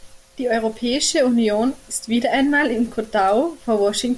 Die Europäische Union ist wieder einmal im Kotau vor Washington